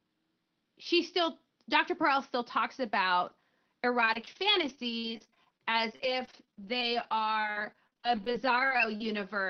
she still, Dr. Perel still talks about erotic fantasies as if they are a bizarro universe